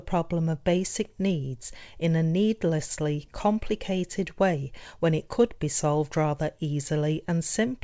problem of basic needs in a needlessly complicated way when it could be solved rather easily and simply.